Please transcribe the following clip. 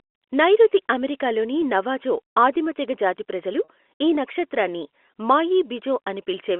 నైఋతి America లోని Navajo ఆదిమ తెగ జాతి ప్రజలు ఈ నక్షత్రాన్ని మాయీ బిజో అని పిలిచేవారు.